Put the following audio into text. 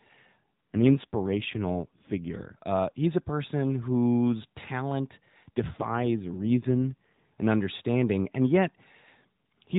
an inspirational figure. Uh, he's a person whose talent defies reason and understanding, and yet he's